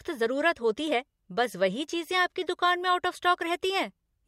ज़रुरत होती है, बस वही चीज़ें आपकी दुकान में आउट ऑफ़ स्टॉक रहती हैं,